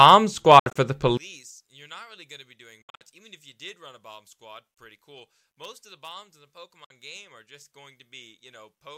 bomb squad for the police, you're not really going to be doing much. Even if you did run a bomb squad, pretty cool. Most of the bombs in the Pokemon game are just going to be, you know,